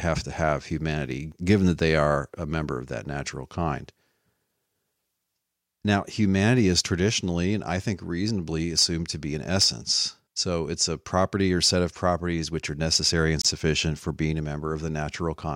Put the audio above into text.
have to have humanity, given that they are a member of that natural kind. Now, humanity is traditionally, and I think reasonably, assumed to be an essence. So it's a property or set of properties which are necessary and sufficient for being a member of the natural